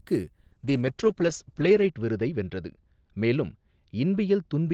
தி MetroPlus playwright விருதை வென்றது, மேலும் இன்பியல் துன்பியல்